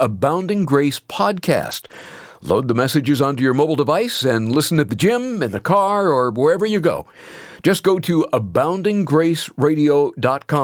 Abounding Grace podcast. Load the messages onto your mobile device and listen at the gym, in the car, or wherever you go. Just go to aboundinggraceradio.com